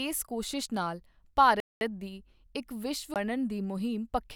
ਇਸ ਕੋਸ਼ਿਸ਼ ਨਾਲ ਭਾਰਤ ਦੀ ਇੱਕ ਵਿਸ਼ਵ ਬਣਨ ਦੀ ਮੁਹਿੰਮ